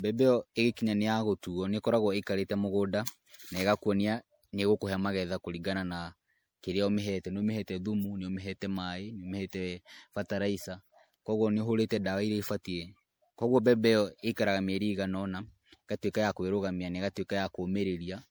mbembe ĩyo ĩgĩkinya nĩ yagũtuo nĩ ĩkoragwo ĩikarĩte mũgũnda na ĩgakwonia nĩ ĩgũkũhe magetha kũringana na kĩrĩa ũmĩhete, nĩ ũmĩhete thumu , nĩ ũmĩhete maaĩ, nĩ ũmĩhete bataraica ,kũgwo nĩ ũhũrĩte ndawa iria ibatiĩ, kũgwo mbembe ĩikaraga mieri ĩiagana nona ĩgatwĩka ya kwĩrũgamia na ĩgatwĩka ya kũmĩrĩria,